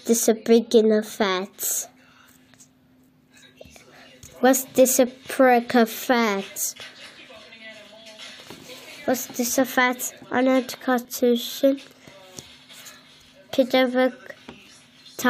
this a breaking of fats? Was this a of fats? Was this a fat on a constitution? Peter Book,